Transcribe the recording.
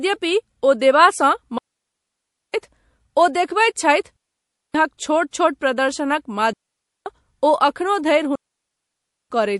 यद्यपि ओ देबासँ छथि, ओ देखबैत छथि स्नेहक छोट छोट प्रदर्शनक ओ एखनो धरि करैत